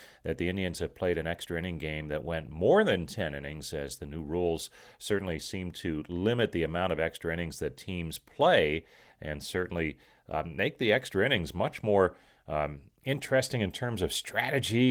that the Indians have played an extra inning game that went more than 10 innings, as the new rules certainly seem to limit the amount of extra innings that teams play and certainly um, make the extra innings much more. Um, interesting in terms of strategy,